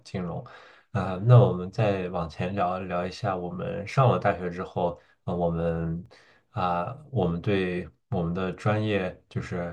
金融。啊、那我们再往前聊聊一下，我们上了大学之后，呃，我们啊、我们对我们的专业就是